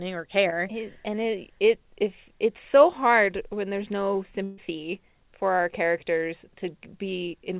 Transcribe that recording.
or care. It, and it it if it's so hard when there's no sympathy for our characters to be